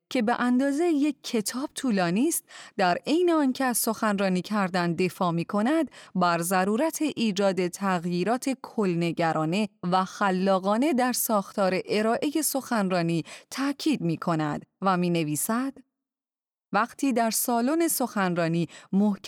که به اندازه یک کتاب طولانی است در عین آنکه از سخنرانی کردن دفاع می کند بر ضرورت ایجاد تغییرات کلنگرانه و خلاقانه در ساختار ارائه سخنرانی تاکید می کند و می نویسد وقتی در سالن سخنرانی محکم